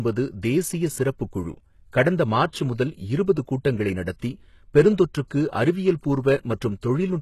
தேசிய சிறப்புக் குழு கடந்த மார்ச் முதல் இருபது கூட்டங்களை நடத்தி பெருந்தொற்றுக்கு அறிவியல் பூர்வ மற்றும் தொழில்நுட்ப